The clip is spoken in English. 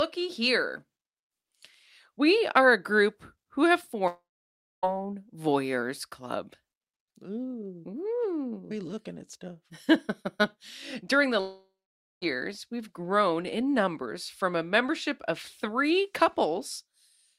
looky here. We are a group who have formed own voyeurs club. Ooh. Ooh. We looking at stuff. During the years, we've grown in numbers from a membership of three couples